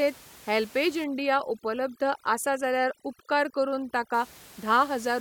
HelpAge India उपलब्ध आसा जाल्यार उपकार करून ताका धा हजार